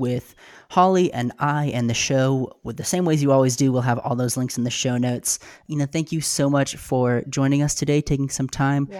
with Holly and I and the show with the same ways you always do. We'll have all those links in the show notes. You know, thank you so much for joining us today, taking some time. Yes.